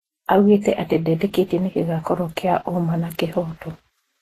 Augĩte atĩ ndetĩkĩtie nĩ gĩgakorwo kĩa ũma na kĩhoto.